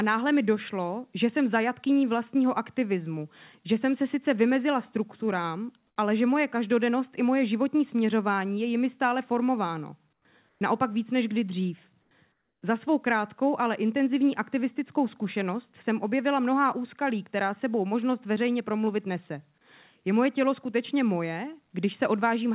náhle mi došlo, že jsem zajatkyní vlastního aktivismu, že jsem se sice vymezila strukturám, ale že moje každodennost i moje životní směřování je jimi stále formováno. Naopak víc než kdy dřív. Za svou krátkou, ale intenzivní aktivistickou zkušenost jsem objevila mnohá úskalí, která sebou možnost veřejně promluvit nese. Je moje tělo skutečně moje, když se odvážím